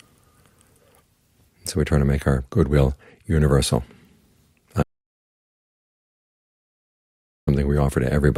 So we try to make our goodwill universal, something we offer to everybody,